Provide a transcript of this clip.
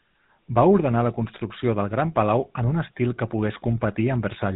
Va ordenar la construcció del gran palau en un estil que pogués competir amb Versalles.